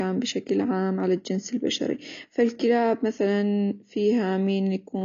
كان بشكل عام على الجنس البشري، فالكلاب مثلا فيها مين يكون